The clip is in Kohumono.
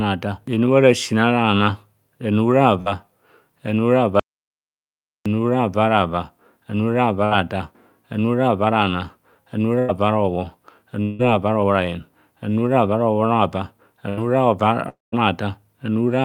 thaa. Reenub arasiin ara aana. Ranu rava. Ranu rava Ranu rava ara a ava. Ranu rava ara aathar. Ranu rava ara aana. Ranu rava ara hobho. Ranu rava ara hobhorayen. Ranu rava ara hobhonava. Ranu rava ara hobhoneaatm. Ranu